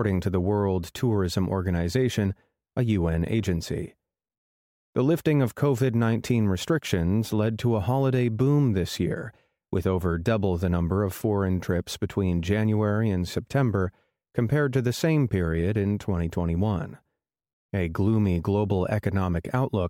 to the World Tourism Organization, a UN agency. The lifting of COVID 19 restrictions led to a holiday boom this year, with over double the number of foreign trips between January and September compared to the same period in 2021. A gloomy global economic outlook